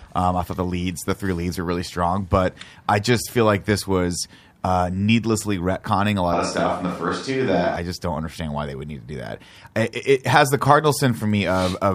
Um, I thought the leads, the three leads, were really strong, but I just feel like this was. Uh, needlessly retconning a lot of stuff from the first two that I just don't understand why they would need to do that. It, it, has the cardinal sin for me of of